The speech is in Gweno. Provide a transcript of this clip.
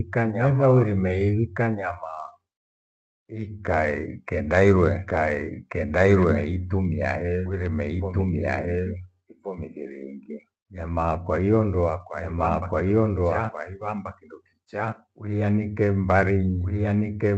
Kimetha urime ivika nyama. Ikai kenda irwe, urime itumia he iko mifiri mingi. Nyama kwa iondoa kwaivamba kindokicha, uihanike